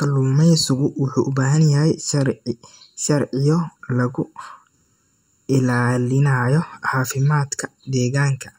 Kalluumeysigu wuxuu u baahan yahay sharciyo lagu ilaalinayo caafimaadka deegaanka.